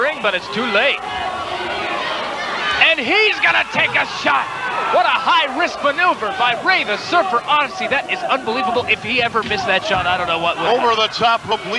ring, but it's too late. And he's gonna take a shot. What a high-risk maneuver by Ray the Surfer Odyssey. That is unbelievable. If he ever missed that shot, I don't know what would Over happen. the top rope,